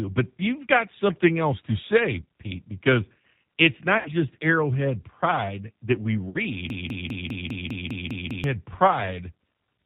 but you've got something else to say pete because it's not just arrowhead pride that we read arrowhead pride